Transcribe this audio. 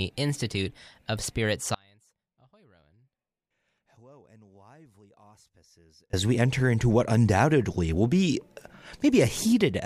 Institute of Spirit as we enter into what undoubtedly will be maybe a heated